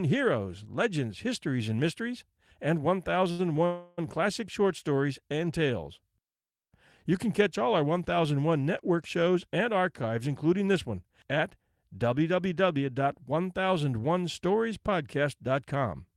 Heroes, Legends, Histories, and Mysteries, and 1001 Classic Short Stories and Tales. You can catch all our 1001 network shows and archives, including this one, at www.1001storiespodcast.com.